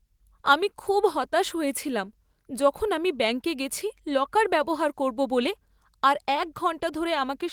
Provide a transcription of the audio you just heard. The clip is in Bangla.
আমি খুব হতাশ হয়েছিলাম যখন আমি ব্যাংকে গেছি লকার ব্যবহার করব বলে আর এক ঘণ্টা ধরে আমাকে